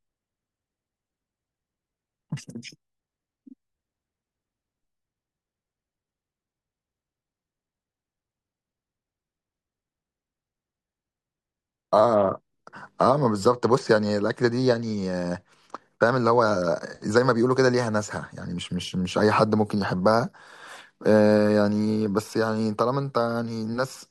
اه اه ما بالظبط بص يعني الأكلة دي يعني آه، فاهم اللي هو زي ما بيقولوا كده ليها ناسها يعني مش مش مش اي حد ممكن يحبها آه يعني بس يعني طالما انت يعني الناس